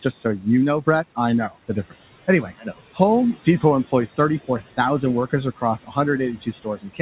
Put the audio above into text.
Just so you know, Brett, I know the difference. Anyway, I know. Home Depot employs 34,000 workers across 182 stores in